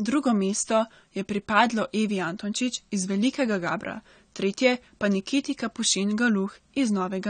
Drugo mesto je pripadlo Evi Antončič iz Velikega Gabra, tretje pa Nikiti Kapušin Galuh iz Novega